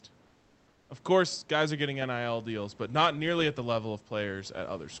Of course, guys are getting NIL deals, but not nearly at the level of players at other